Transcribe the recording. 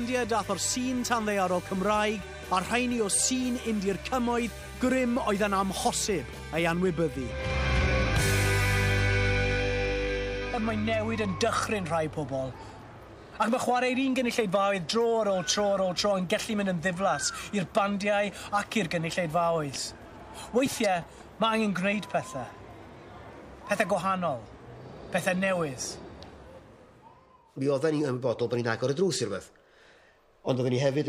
bandiau dath o'r sîn tanddearol Cymraeg a rhaini o sîn Indi'r cymoedd grym oedd yn amhosib ei anwybyddu. Y mae newid yn dychryn rhai pobl. Ac mae chwarae'r un gynulleid fawydd dro ar ôl tro ar ôl tro yn gallu mynd yn ddiflas i'r bandiau ac i'r gynulleid fawydd. Weithiau, mae angen gwneud pethau. Pethau gwahanol. Pethau newydd mi oedden ni ymwybodol bod ni'n agor y drws i'r byth. Ond oedden ni hefyd